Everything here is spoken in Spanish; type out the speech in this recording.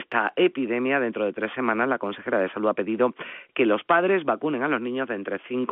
esta epidemia. Dentro de tres semanas, la Consejera de Salud ha pedido que los padres vacunen a los niños de entre 5